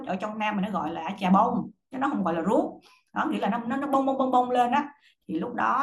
ở trong Nam mình nó gọi là chà bông, chứ nó không gọi là ruốc. Đó nghĩa là nó nó, nó bong bong bong bong lên á. Thì lúc đó